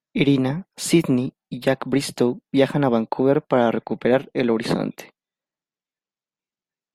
Irina, Sydney y Jack Bristow viajan a Vancouver para recuperar el Horizonte.